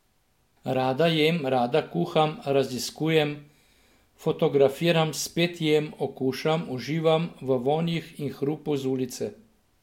Rada jem, rada kuham, raziskujem, fotografiram, spet jem, okušam, uživam v vonjih in hrupu z ulice.